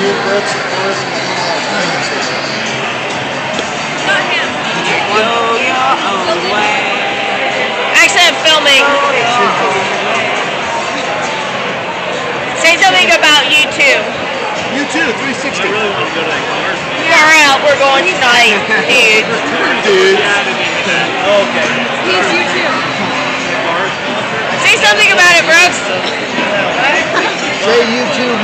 Go your own way. Actually, I'm filming. Say something about U2. U2 360. I really want to go to that car. We are out. We're going tonight, dude. dude. Okay. you too. Say something about it, Brooks. U2